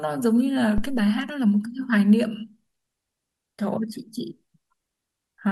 nó giống như là cái bài hát đó là một cái hoài niệm trời ơi chị chị hả